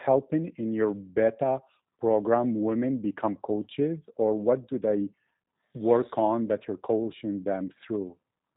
helping in your beta program women become coaches, or what do they work on that you're coaching them through?